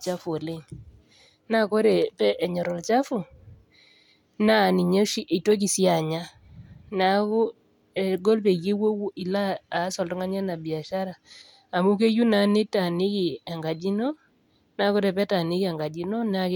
olchafu oleng naa koree enyor olchafu na ninye si itoli anya neaku egol pilo aas enabiashara amu eyieu na nitaaniki enkaji ino paa ore pitaaniki enkaji ino na